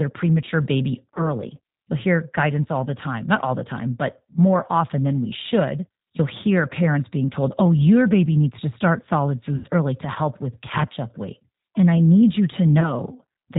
their premature baby early. You'll hear guidance all the time, not all the time, but more often than we should. You'll hear parents being told, oh, your baby needs to start solid foods early to help with catch up weight. And I need you to know